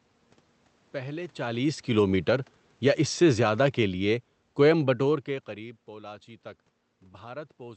پہلے چالیس کلومیٹر یا اس سے زیادہ کے لیے، کوئمبٹور کے قریب پولاچی تک بھارتپوژا